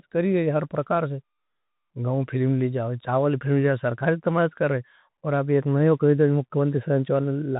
करी रही है अपना परकार से, ग़ौं फिरीमली जाओ, चावल फिरीमली जाओ, सरकार था मदद कर रही है। और आप एक नयों कही था, मुक्वंति सेंचवाल